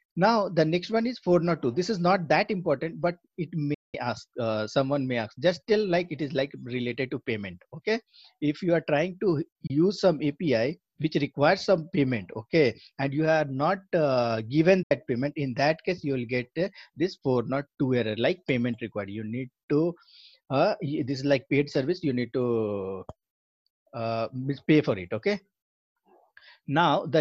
now the next one is 402. This is not that important, but it may ask, uh, someone may ask, just tell like it is like related to payment, okay? If you are trying to use some API, which requires some payment okay and you are not uh, given that payment in that case you will get uh, this 402 error like payment required you need to uh, this is like paid service you need to uh, pay for it okay now the